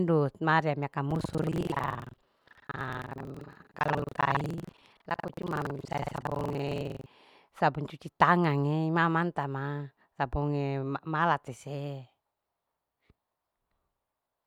dangdut mari'e mekamusu ria kalu tahi laku cuma sabonge. sabun cuci tangang'e ima manta ma sabong'e malate se.